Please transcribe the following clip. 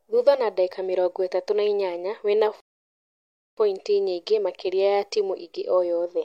Thutha na ndagika mĩrongo-ĩtatũ na inyanya wĩna bointi nyingĩ makĩria ya timu ingĩ o yothe.